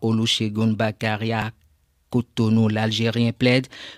Olushegun Bakaria Cotonou, l'Algérien plaide